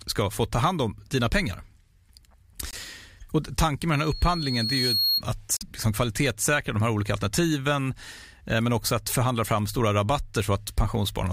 ska få ta hand om dina pengar. Och tanken med den här upphandlingen är ju att liksom kvalitetssäkra de här olika alternativen eh, men också att förhandla fram stora rabatter så att pensionsspararna